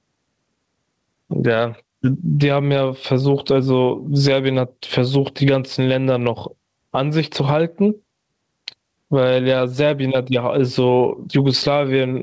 ja, die haben ja versucht, also Serbien hat versucht, die ganzen Länder noch an sich zu halten, weil ja Serbien hat ja, also Jugoslawien,